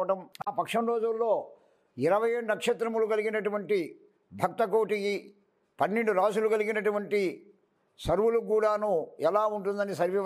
రావడం పక్షం రోజుల్లో ఇరవై ఏడు నక్షత్రములు కలిగినటువంటి భక్తకోటి పన్నెండు రాసులు కలిగినటువంటి సర్వులు కూడాను ఎలా ఉంటుందని సర్వీవరంగా